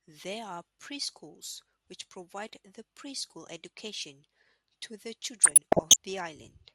There are pre-schools which provide the pre-school education to the children of the island.